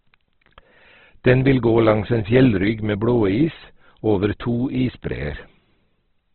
Den vil gå langs en fjellrygg med blåis, over to isbreer.